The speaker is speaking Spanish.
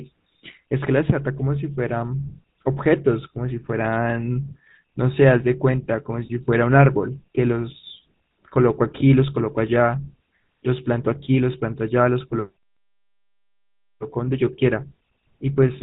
es que las trata como si fueran objetos, como si fueran, no sé, haz de cuenta, como si fuera un árbol, que los coloco aquí, los coloco allá, los planto aquí, los planto allá, los coloco donde yo quiera. Y pues